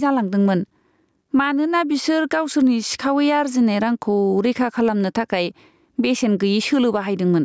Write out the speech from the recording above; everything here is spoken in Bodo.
जालांदोंमोन, मानोना बिसोर गावसोरनि सिखावै आरजिनाय रांखौ रैखा खालामनो थाखाय बेसेन गैयै सोलो बाहायदोंमोन।